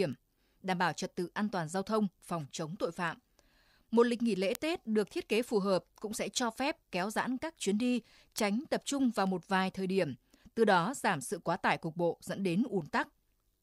điểm, đảm bảo trật tự an toàn giao thông, phòng chống tội phạm – một lịch nghỉ lễ Tết được thiết kế phù hợp cũng sẽ cho phép kéo giãn các chuyến đi, tránh tập trung vào một vài thời điểm, từ đó giảm sự quá tải cục bộ dẫn đến ùn tắc.